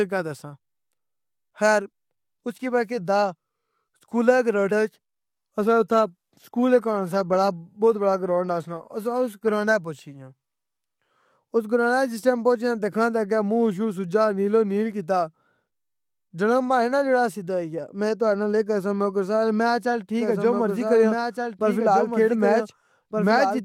کی کہ دساں۔ خیر, اُسکی میں اسکولاۓ گراونڈا اچ۔ اساں نا اتھا اسکول ایک ہونا سہ بڑا بہت بڑا گراؤنڈ اشنا اساں اُس گراؤنڈا اچ پہنچی گیاں، اُس گراؤنڈا اچ جِس ٹیم پہنچیاں دیکھنا تہ اگّے موں شو سجّا نیل و نیل کیتا, جیڑا ماڑے نال وی او سدّا ہوئی گیا, میں تاڑے نال اے کرساں میں غصہ ہویا تہ میں اخیا چل ٹھیک اے جو مرضی کریاں پر فلحال کھیڈ میچ, میچ